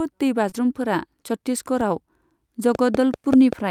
दैबाज्रुमफोरा छत्तिसगराव जगदलपुरनिफ्राय